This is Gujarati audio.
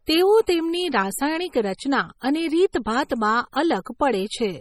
તેઓ તેમની રાસાયણિક રચના અને રીતભાતમાં અલગ પડે છે.